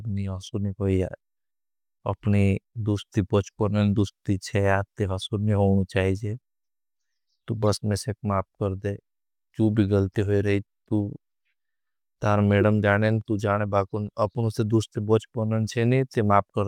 से। अपनी दुष्टी बच्पोनन दुष्टी है, ते हसुनी होना चाहिए। तू बस में से खाजे माफ़ कर दे, तू भी गलती हो रहे, तू तारे मेडम जाने, तू जाने बागों, अपनों से दुष्टी बच्पोनन है ने, ते माफ़ कर